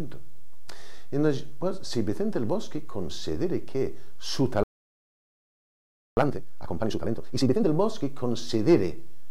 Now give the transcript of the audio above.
Entonces, pues, si Vicente el Bosque considere que su talante acompañe su talento. Y si Vicente del Bosque considere